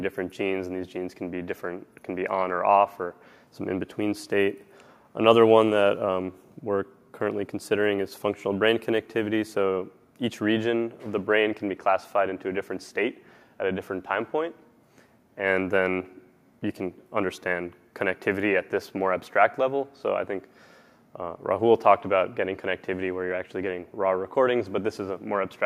different genes and these genes can be different, can be on or off or some in-between state. Another one that um, we're currently considering is functional brain connectivity. So each region of the brain can be classified into a different state at a different time point. And then you can understand connectivity at this more abstract level. So I think uh, Rahul talked about getting connectivity where you're actually getting raw recordings, but this is a more abstract